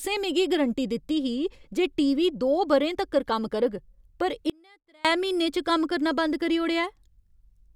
तुसें मिगी गरंटी दित्ती ही जे टी. वी. दो ब'रें तक्कर कम्म करग पर म्हीनें च कम्म करना बंद करी ओड़ेआ ऐ!